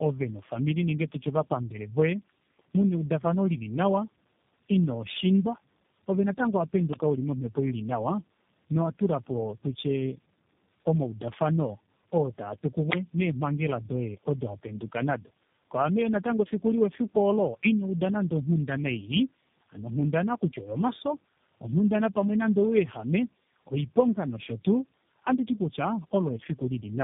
ove nofamili ile ndityeovapambele voye muna eudafano lili nawa inoo shidwa ove natango owa penduka uli momepo ili nawa nowatulapo tutye omaudafano oo tatu kumwe neemangela doye odo wapenduka nado. Kwaame yoo natango efiku liwa efiku oolo ino uda nande onghundana ii, hano onghundana kutya oyomafyo onghundana pamwe nande oyouyehame oiponga noshotuu, ohandi tikutya olo efiku lili nawa